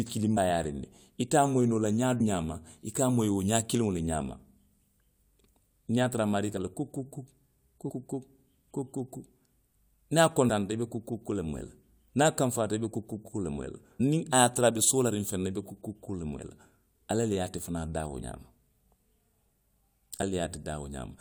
kilinbaayaariŋ ne. Ite a moyi noo la ňaa doo ňaama, i ka a moyi wo ňaa kiliŋo le ňaama. Niŋ ye a tara a maarii ka fo kuu. kuu, kuu, kuru. Niŋ akontaanita i be kuu kuu le moyi la, niŋ a kanfata ibe kuu kuu kuu le moyi la. Niŋ a ye a tara a be soolariŋ feŋ na i be kuu kuu kuu le moyi la. Ala le ye ate fanaŋ daa wo ňaama, ala le ye ate daa wo ňaama.